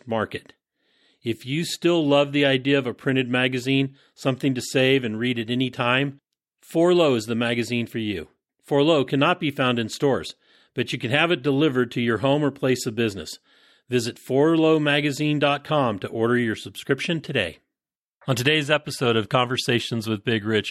market. If you still love the idea of a printed magazine, something to save and read at any time, 4low is the magazine for you. 4low cannot be found in stores, but you can have it delivered to your home or place of business. Visit 4lowmagazine.com to order your subscription today. On today's episode of Conversations with Big Rich,